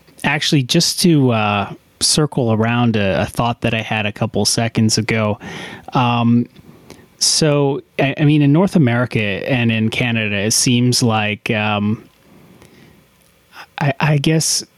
Actually, just to uh, circle around a, a, thought that I had a couple seconds ago. Um, so, I, I, mean, in North America and in Canada, it seems like. Um, I, I guess